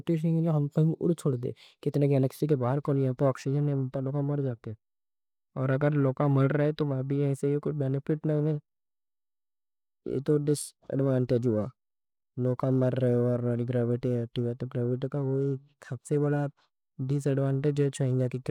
جیساں ہے۔ جو ہمنا مون چھوڑ دے، باہر کونی آکسیجن ہے تا لوگاں مر جا کے۔ اور اگر لوگاں مر رہے تو وہ بھی ایسے، یہ کوئی بینفٹ نہیں ہے۔ یہ تو ڈیس ایڈوانٹیج ہوا؛ لوگاں مر رہے اور گریویٹی اُٹھ گئی، تو گریویٹی کا وہ ایک خاصے بڑا ڈیس ایڈوانٹیج ہے۔ وہی جا کے